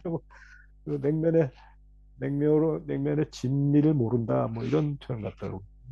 그리고 냉면의 냉면으로 냉면의 진미를 모른다 뭐 이런 표현 같더라고.